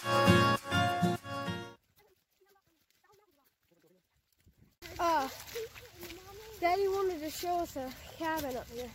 Uh, Daddy wanted to show us a cabin up here.